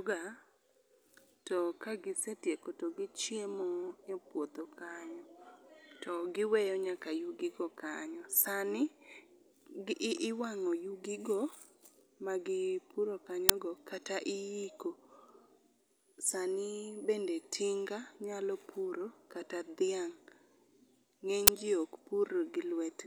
to ka gisetieko to gichiemo e puodho kanyo, to giweyo nyaka yugigo kanyo. Sani iwang'o yugigo magipuro kanyogo kata iiko ,sani bende tinga nyalo puro kata dhiang'. Ng'enyji ok pur gi lwetgi